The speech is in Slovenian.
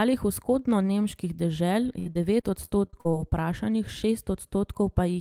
vzhodnonemških dežel je devet odstotkov vprašanih, šest odstotkov pa